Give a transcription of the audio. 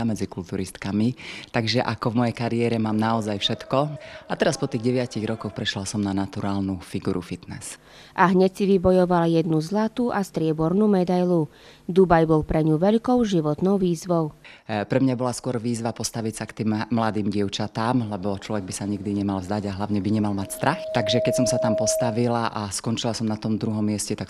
medzi kulturistkami, takže ako v mojej kariére mám naozaj všetko. A teraz po tých 9 rokoch prešla som na naturálnu figuru fitness. A hneď si vybojovala jednu zlatú a striebornú medailu. Dubaj bol pre ňu veľkou životnou výzvou. E, pre mňa bola skôr výzva postaviť sa k tým mladým dievčatám, lebo človek by sa nikdy nemal vzdať a hlavne by nemal mať strach. Takže keď som sa tam postavila a skončila som na tom druhom mieste, tak